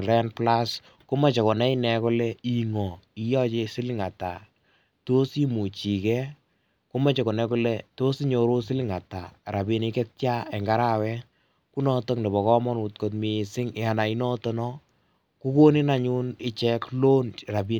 Alale plus, komache konai inne kole ingo? Itoche siling ata? Tos imuchigei? Komache konai kole tos inyoru siling ata ak rapinik chetia eng arawet. Konotok nebo kamanut mising yenai notok no. Kogonin anyun icheng loan rapinik